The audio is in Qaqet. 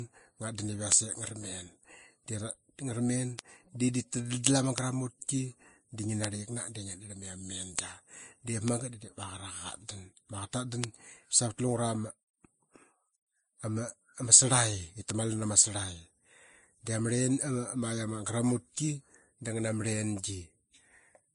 ngat dan yase ip ngara men dera ngara men. Diip ta daldal ama gramuki da ngi narli qiknak de ngiat darlam i ama mengia. Diip magat da ma qaqet tat dan savat lungra ama sarlai ip tamali na lugra ma sarlai. Diip ama gramutki da ngana ma rlengi.